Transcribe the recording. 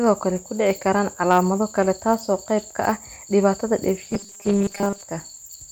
sidoo kale ku dhici karaan calaamado kale taasoo qayb ka ah dhibaatada dheef-shiid kiimikaadka.